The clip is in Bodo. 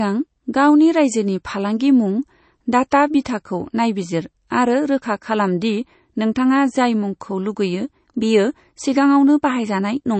गावनि रायजोनि फालांगि मुं, डाटा बिथाखौ नायबिजिर आरो रोखा खालाम दि नोंथाङा जाय मुंखौ लुगैयो बेयो सिगाङावनो बाहायजानाय नङा।